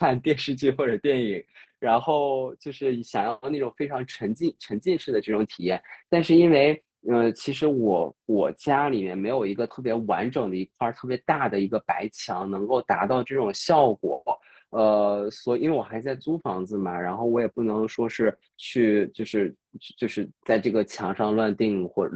看电视剧或者电影，然后就是想要那种非常沉浸沉浸式的这种体验。但是因为呃，其实我我家里面没有一个特别完整的一块儿特别大的一个白墙，能够达到这种效果。呃，所以因为我还在租房子嘛，然后我也不能说是去就是就是在这个墙上乱定或